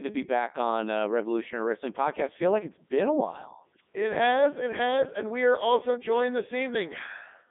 to be back on uh, Revolutionary Wrestling Podcast. Feel like it's been a while. It has, it has, and we are also joined this evening